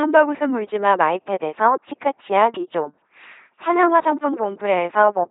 함바구음 울지마 마이패드에서 치카치약 2종 천연 화장품 봉프레에서